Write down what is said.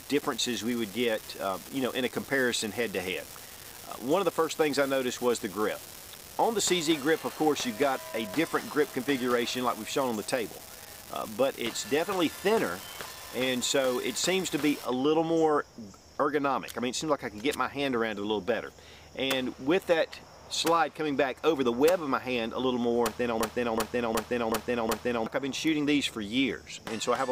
differences we would get, uh, you know, in a comparison head to head. Uh, one of the first things I noticed was the grip. On the CZ grip, of course, you've got a different grip configuration like we've shown on the table, uh, but it's definitely thinner, and so it seems to be a little more ergonomic. I mean, it seems like I can get my hand around it a little better. And with that slide coming back over the web of my hand a little more than on I've been shooting these for years, and so I have a